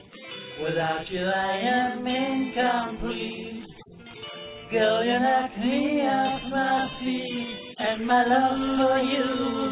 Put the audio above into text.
Without you, I am incomplete. Girl, you knock me off my feet And my love for you